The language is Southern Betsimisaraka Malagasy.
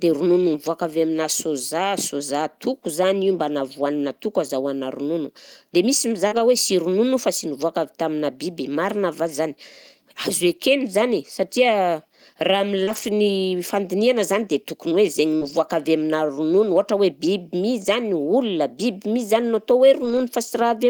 dia ronona mivoaka avy amina soza, soza toko zany io mbana voana toko ahazahoana ronono dia misy mizaka hoe sy ronono io fa sy nivoaka avy tamina biby, marina va zany? Azo ekena zany satria raha amin'ny lafiny fandinihana zany dia tokony hoe zegny mivoaka avy amina ronono ohatra hoe biby mi zany olona biby mi zany no atao hoe ronono fa sy raha avy